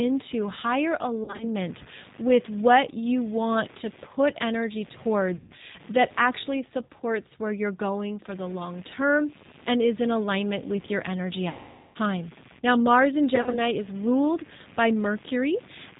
into higher alignment with what you want to put energy towards that actually supports supports where you're going for the long term and is in alignment with your energy time. Now, Mars in Gemini is ruled by Mercury,